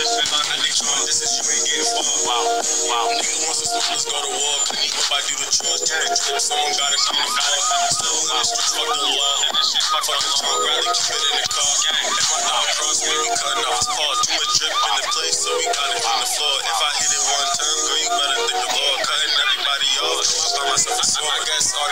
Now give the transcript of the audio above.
man, I need you, this is you ain't getting far. Wow, wow. Let's go to war, please. If I do the drugs, do the drugs. Someone got it. Someone got it. Still love, fuck the love. Fuck the drunk, rather keep it in the car. If I not cross, we be cutting off his paws. Do a drip in the place, so we got it on the floor. If I hit it one time, girl, you better think the law. Cutting everybody off. By myself, a sword. I guess all